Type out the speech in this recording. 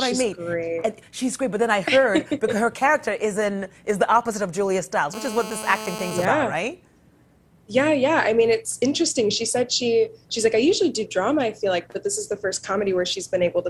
what she's I made. Great. And she's great. But then I heard because her character is in is the opposite of Julia Stiles, which is what this acting thing's yeah. about, right? yeah yeah i mean it's interesting she said she she's like i usually do drama i feel like but this is the first comedy where she's been able to